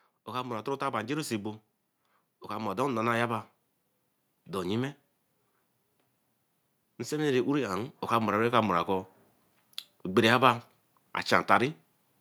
oka mora tota njusee abo, oka mor dunn sedba dor yime. Nserime ra ouri aru oka morakor ogbere ayba a chan tari